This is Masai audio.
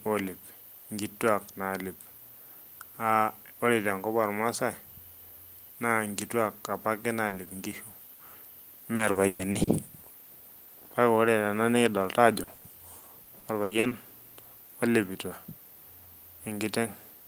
oolep, inkituak naalep.aa ore tenkop oormaasae, naa nkituak apake naalep inkishu ime irpayiani. kakea ore tena nikidolita aajo orpayian olepito enkiteng.